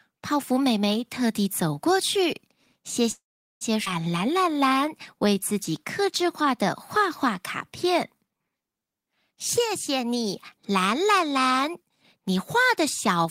泡芙美眉特地走过去，谢谢树懒蓝蓝蓝为自己刻制画的画画卡片。谢谢你，蓝蓝蓝，你画的小